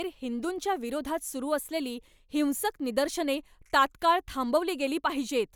हिंदूंच्या विरोधात सुरू असलेली हिंसक निदर्शने तात्काळ थांबवली गेली पाहिजेत.